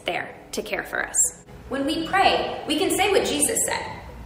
there to care for us. When we pray, we can say what Jesus said